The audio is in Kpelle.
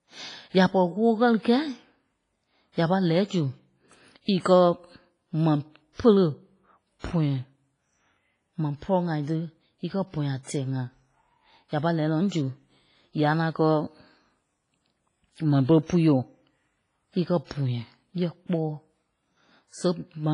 Ya pɔ̂ri wóo ɣli kɛ̂i, ya pâi lɛɛi zu í kɛ́ mɛn pêle pɔ̃yɛ. M̀ɛn pɔlɔ ŋai tí, íkɛ bɔ̃yɛ a tɛ̀ɛ ŋa, ya pâi lɛɛi nɔ́ zu, yâa ná kɛ́ mɛn pêle pûi yo íkɛ bɔ̃yɛ yá kpɔ́ɔ. So m̀ɛi